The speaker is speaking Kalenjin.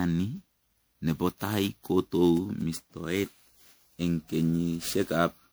miani nebo tai kotou mistoet, eng' kenyishekab